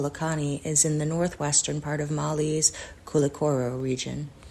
Kolokani is in the northwestern part of Mali's Koulikoro region.